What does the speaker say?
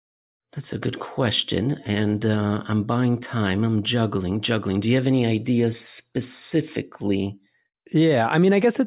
That's a good question. And uh, I'm buying time. I'm juggling, juggling. Do you have any ideas specifically? Yeah. I mean, I guess it's